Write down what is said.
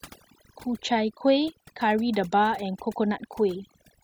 Ku Chai Kueh Kari Debal and Coconut Kuih